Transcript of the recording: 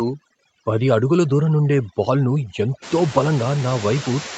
పది అడుగుల దూరం నుండే బాల్ను ఎంతో బలంగా నా వైపు